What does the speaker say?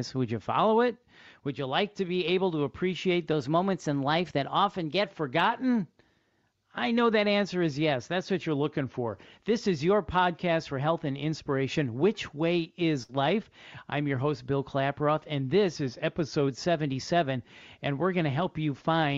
would you follow it? Would you like to be able to appreciate those moments in life that often get forgotten? I know that answer is yes. That's what you're looking for. This is your podcast for health and inspiration. Which way is life? I'm your host, Bill Klaproth, and this is episode 77. And we're going to help you find